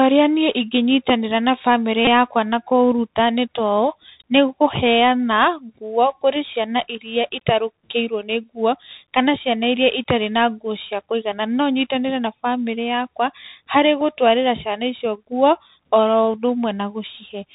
ũrĩa niĩ ingĩnyitanĩra na bamĩrĩ yakwa na kũũruta nĩ toũ, nĩ kũheyana nguo kũrĩ ciana iria itarũkĩirwo nĩ nguo, kana ciana iria itarĩ na nguo cia kũigana, no nyitanĩre na bamĩrĩ yakwa harĩ gũtwarĩra ciana icio nguo, oro ũndũ ũmwe na gũcihe,